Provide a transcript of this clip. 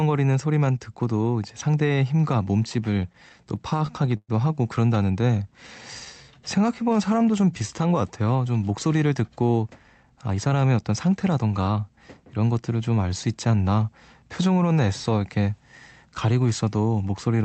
으르렁거리는 소리만 듣고도 이제 상대의 힘과 몸집을 또 파악하기도 하고 그런다는데 생각해보면 사람도 좀 비슷한 것 같아요. 좀 목소리를 듣고 아, 이 사람의 어떤 상태라던가 이런 것들을 좀 알 수 있지 않나. 표정으로는 애써 이렇게 가리고 있어도 목소리로는